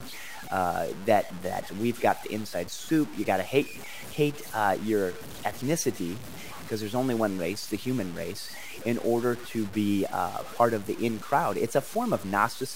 Uh, that that we've got the inside scoop. You got to hate hate uh, your ethnicity because there's only one race, the human race, in order to be uh, part of the in crowd. It's a form of Gnosticism